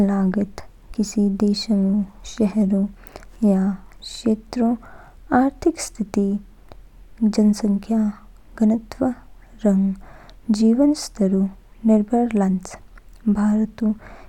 लागत किसी देशंगऊ, शहरऊ, या क्षेत्रऊ आर्थिक स्थिति, जनसंख्या घनत्व, रंग जीवन स्तरऊ निर्भर लान्च। भारतऊ